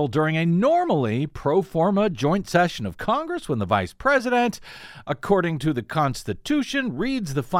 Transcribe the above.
during a normally pro forma joint session of Congress when the vice president, according to the Constitution, reads the